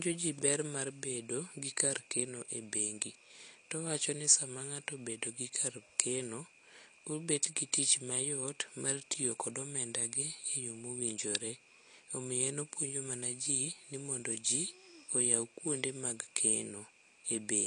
ji ber mar bedo gi kar kendo e bengi. Towacho ni sama ng'ato obedo gi kar keno, obet gi tich mayot mar tiyo kod omenda gi e yo mowinjore. Omiyo en opuonjo mana ji ni mondo ji oyaw kuonde mag keno e